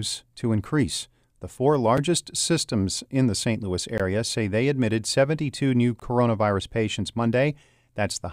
to increase. The four largest systems in the St. Louis area say they admitted 72 new coronavirus patients Monday. That's the